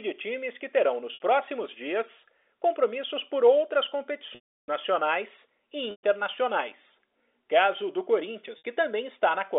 de times que terão nos próximos dias compromissos por outras competições nacionais e internacionais. Caso do Corinthians, que também está na